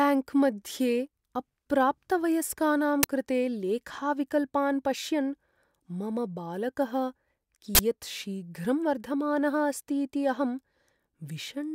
ब्याङ्क्मध्ये अप्राप्तवयस्कानां कृते लेखाविकल्पान् पश्यन् मम बालकः कियत् शीघ्रं वर्धमानः अस्तीति अहं विषण्णा